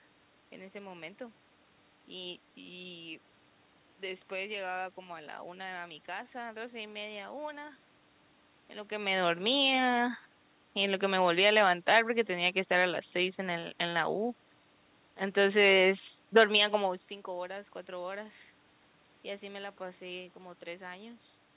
en ese momento. Y, Después llegaba como a la una a mi casa, doce y media, una, en lo que me dormía y en lo que me volvía a levantar porque tenía que estar a las seis en el, en la U. Entonces dormía como cinco horas, cuatro horas y así me la pasé como tres años,